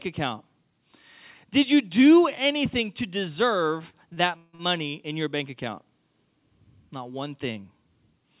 account. Did you do anything to deserve that money in your bank account? Not one thing.